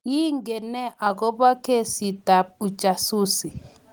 Kingen nee akobo keesitab Ujasusi?